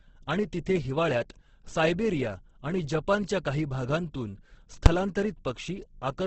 आणि तिथे हिवाळ्यात सायबेरिया आणि जपानच्या काही भागांतून स्थलांतरित पक्षी